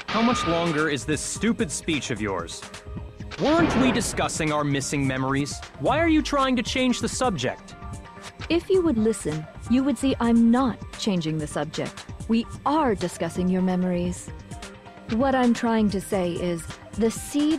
How much longer is this stupid speech of yours? Weren't we discussing our missing memories? Why are you trying to change the subject? If you would listen, you would see I'm not changing the subject. We are discussing your memories. What I'm trying to say is the seed